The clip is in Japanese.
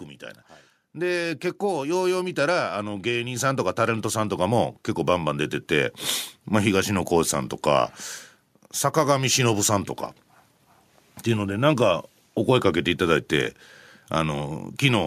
くみたいな。はい、で、結構、ようよう見たら、あの、芸人さんとかタレントさんとかも結構バンバン出てて、まあ、東野幸治さんとか、坂上忍さんとか、っていうので、なんか、お声かけていただいて、あの、昨日